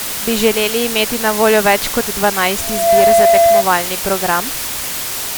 Bi želeli imeti na voljo več kot dvanajst izbir za tekmovalni program?